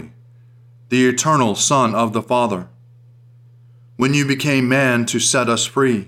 the eternal Son of the Father. When you became man to set us free,